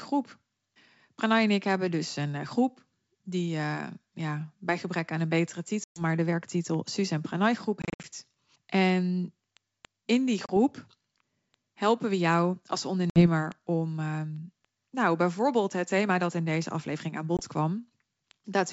groep. Pranay en ik hebben dus een eh, groep die eh, ja, bij gebrek aan een betere titel, maar de werktitel Suus en Pranay groep heeft. En in die groep helpen we jou als ondernemer om, ehm, nou bijvoorbeeld het thema dat in deze aflevering aan bod kwam,